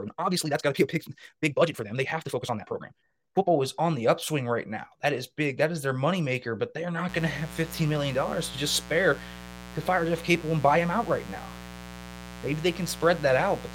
And obviously, that's got to be a big, big budget for them. They have to focus on that program. Football is on the upswing right now. That is big. That is their moneymaker, but they're not going to have $15 million to just spare to fire Jeff Capel and buy him out right now. Maybe they can spread that out, but